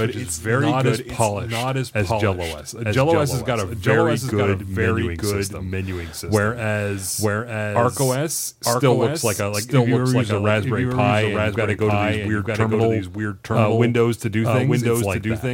which is very good. It's not as polished as JELOS. JELOS has got a very good menuing system, whereas ArkOS still looks like a like if you ever use a Raspberry Pi and you've got to go to these weird terminal uh, windows to do